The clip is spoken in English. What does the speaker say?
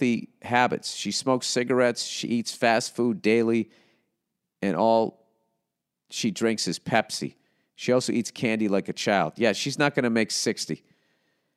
habits. She smokes cigarettes. She eats fast food daily, and all she drinks is Pepsi. She also eats candy like a child. Yeah, she's not going to make 60.